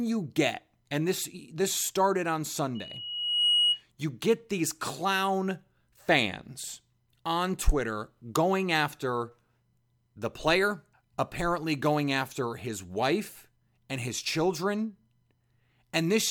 you get, and this this started on Sunday. You get these clown fans on Twitter going after the player, apparently going after his wife and his children. And this